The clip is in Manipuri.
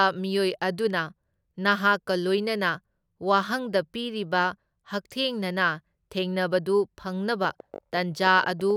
ꯃꯤꯑꯣꯏ ꯑꯗꯨꯅ ꯅꯍꯥꯛꯀ ꯂꯏꯅꯅ ꯋꯥꯍꯪꯗ ꯄꯤꯔꯤꯕ ꯍꯛꯊꯦꯡꯅꯅ ꯊꯦꯡꯅꯕꯗꯨ ꯐꯪꯅꯕ ꯇꯥꯟꯖꯥ ꯑꯗꯨ